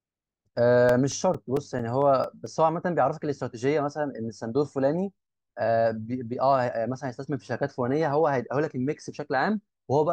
آه مش شرط بص يعني هو بس هو عامة بيعرفك الاستراتيجية مثلا ان الصندوق الفلاني آه بي بي اه آه، مثلا هيستثمر في شركات فلانية هو هيقول لك الميكس بشكل عام وهو بقى